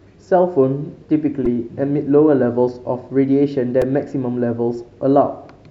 cellphone typically emit lower levels of radiation than maximum levels allowed